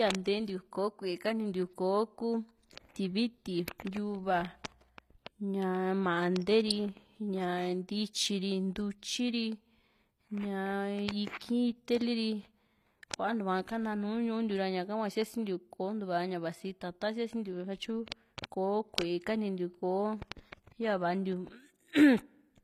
yaa ntentiu ta ko ku´e kanintiu kò´o ku tiviti, yuva, ñaa mante ri, ña ntityi ri, ntityi ri, ña ikì´n iteli ri kuantua kana nùù ñuu ntiu ra ñaka hua siasintiu kò´o ntua ña vasi tata´n sia´si ntiu satyu kò´o ku´e kanintiu ko yavantiu ˂noise˃